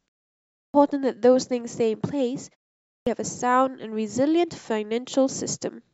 important that those thing stay in place have a sound and resilient financial system